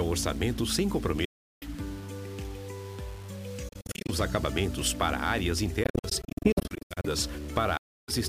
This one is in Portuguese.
orçamento sem compromisso finos acabamentos para áreas internas e texturizadas para